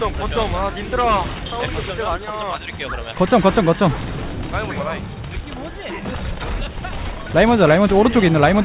거점 아 님들아 싸우는 거문 아니야 맞을게요 그러면 거점 거점 거점 라이 먼저 라이 라이 먼저 라이 먼저 오른쪽에 있는 라이 먼저